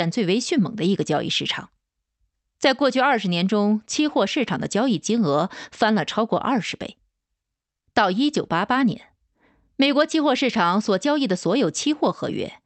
展最为迅猛的一个交易市场。在过去二十年中，期货市场的交易金额翻了超过二十倍。到一九八八年。美国期货市场所交易的所有期货合约，